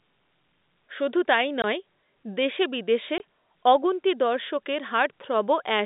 শুধু তাই নয় দেশে বিদেশে, অগুন্তি দর্শকের, হার্টথ্রবও, অ্যাশ